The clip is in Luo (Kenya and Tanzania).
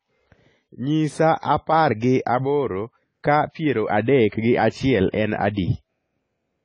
nyisa apar gi aboro ka piero adek gi achiel en adi